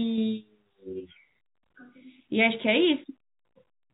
e acho que é isso.